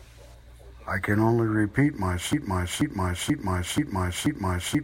I can only repeat myself